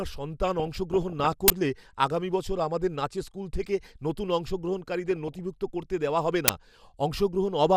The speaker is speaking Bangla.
সন্তান অংশগ্রহণ না করলে আগামী বছর আমাদের নাচের স্কুল থেকে নতুন অংশগ্রহণকারীদের নথিভুক্ত করতে দেওয়া হবে না। অংশগ্রহণ অবাধ।